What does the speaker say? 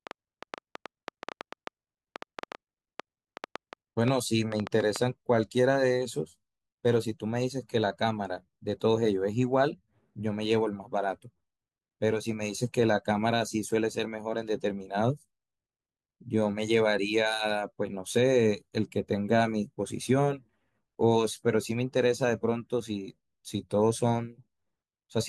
Bueno, sí, me interesan cualquiera de esos, pero si tú me dices que la cámara de todos ellos es igual, yo me llevo el más barato. Pero si me dices que la cámara sí suele ser mejor en determinados, Yo me llevaría, pues no sé, el que tenga a mi disposición, o, s- pero sí me interesa de pronto si, si todos son, o sea, si